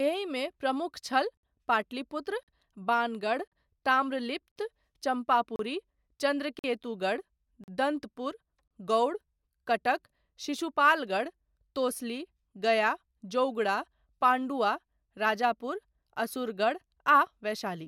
एहिमे प्रमुख छल पाटलिपुत्र, बाणगढ़, ताम्रलिप्त, चम्पापुरी, चन्द्रकेतुगढ़, दन्तपुर, गौड़, कटक, शिशुपालगढ़, तोसली, गया, जौगड़ा, पाण्डुआ, राजापुर, असुरगढ़ आ वैशाली।